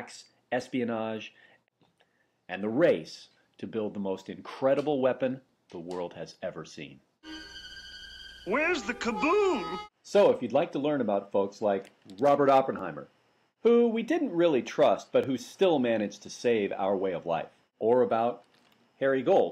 espionage, and the race to build the most incredible weapon the world has ever seen. Where's the kaboom? So, if you'd like to learn about folks like Robert Oppenheimer, who we didn't really trust but who still managed to save our way of life, or about Harry Gold,